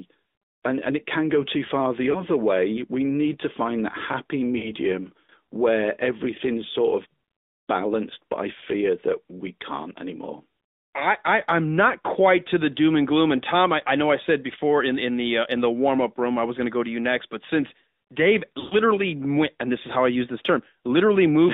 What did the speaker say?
And, and it can go too far the other way. We need to find that happy medium where everything's sort of balanced by fear that we can't anymore. I, I am not quite to the doom and gloom. And Tom, I, I know I said before in in the uh, in the warm up room I was going to go to you next, but since Dave literally went, and this is how I use this term, literally moved